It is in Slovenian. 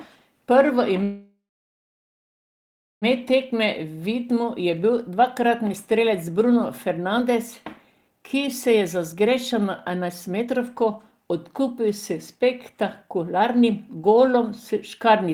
Prvo ime tekme v Vidmu je bil dvakratni strelec Bruno Fernandes, ki se je za zgrešeno enajstmetrovko odkupil s spektakularnim golom s škarjicami.